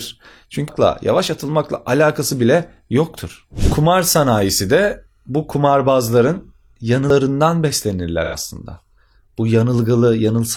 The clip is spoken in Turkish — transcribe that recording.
Çünkü atılmakla, yavaş atılmakla alakası bile yoktur. Kumar sanayisi de bu kumarbazların yanılgılarından beslenirler aslında. Bu yanılgılı, yanılsamalı